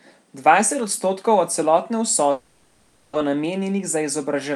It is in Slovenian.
Dvajset odstotkov od celotne vsote bo namenjenih za izobraževanje.